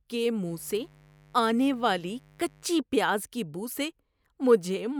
کے منہ سے آنے والی کچی پیاز کی بو سے مجھے